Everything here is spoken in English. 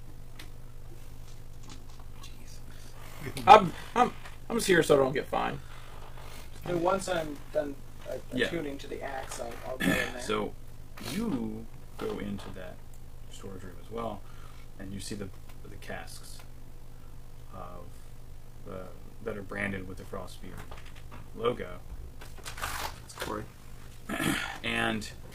I'm, I'm, I'm just here so I don't get fined. So once I'm done uh, yeah. tuning to the axe, I'll, I'll go in there. So you go into that storage room as well, and you see the the casks of the, uh, that are branded with the Frostbeard logo. It's Corey. and